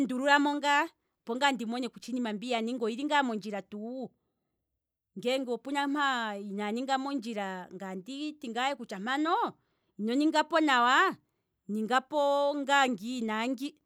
endululamo ngaa opo ngaa ndimone kutya iinima mbi yaninga oyili ngaa mondjila tuu, ngeenge opena mpa inaya ninga mondjila ngaye anditi ne mpano, aye ino ningapo nawa, ningapo ngaa ngi naangi,